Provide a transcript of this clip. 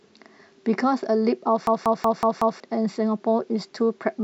because A leap of and Singapore is too